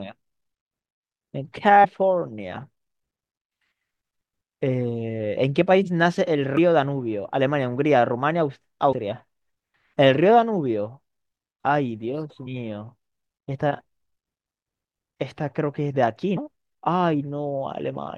En California. Eh, ¿en qué país nace el río Danubio? Alemania, Hungría, Rumania, Aus- Austria. El río Danubio. Ay, Dios mío. Esta, esta creo que es de aquí, ¿no? Ay, no, Alemania.